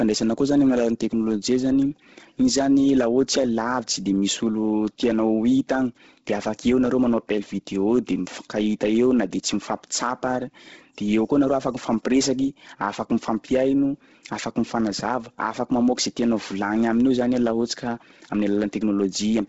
fifandraisana koa zany amin'ny alalan'ny teknôlôjia zany, iny zany laha ohatsy iha lavitsy de misy olo tianao ho hita agny de afaky eo nareo manao appel vidéo de mifankahita eo na de tsy mifampitsapa ary de eo koa nareo afaky mifampiresaky, afaky mifampihaino, afaky mifanazava, afaky mamoaky tsy tianao volagny aminy eo zany iha laha ohatsy ka amin'ny alalan'ny teknôlôjia